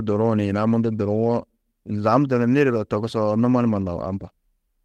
duruũ ni yina mundu duruwo, zabndunu nirido togusoo, numo numa lau amba,